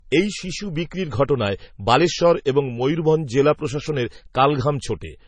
এই শিশু বিক্রির ঘটনায় বালেশ্বর, এবং, ময়ূরভঞ্জ জেলা প্রশাসনের কালঘাম ছোটে